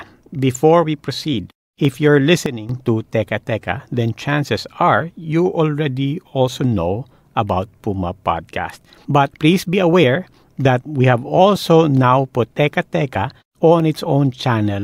before we proceed, if you're listening to Teka Teka, then chances are you already also know about Puma Podcast. But please be aware that we have also now put Teka Teka on its own channel